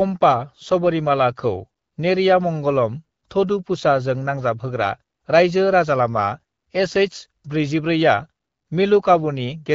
पम्पा (सबरीमाला) खौ नेरियामंगलम (थोडुपुझा) जों नांजाब होग्रा रायजो राजालामा एसएच-44 आ मेलुकावुनि